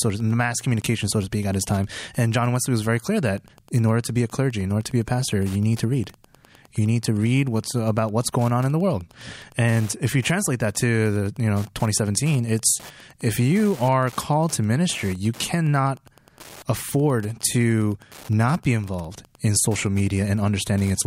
so to, mass communication, so to speak, at his time. And John Wesley was very clear that in order to be a clergy, in order to be a pastor, you need to read. You need to read what's about what's going on in the world. And if you translate that to the, you know, 2017, it's if you are called to ministry, you cannot afford to not be involved in social media and understanding its